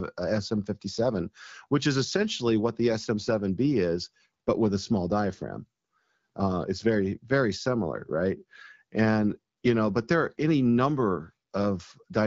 SM57, uh, which is essentially what the SM7B is, but with a small diaphragm. Uh, it's very, very similar, right? And, you know, but there are any number of